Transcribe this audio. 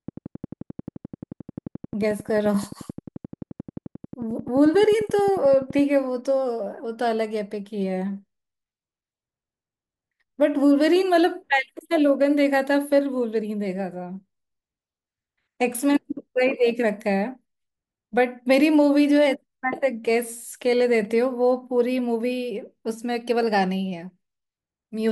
guess कर रहा हूँ वुल्वरीन तो अ, ठीक है वो तो वो तो अलग एपिक ही है बट वुल्वरीन मतलब पहले उसने लोगन देखा था फिर वुल्वरीन देखा था एक्समैन पूरा ही देख रखा है बट मेरी मूवी जो है ऐसे गेस के लिए देती हो वो पूरी मूवी उसमें केवल गाने ही है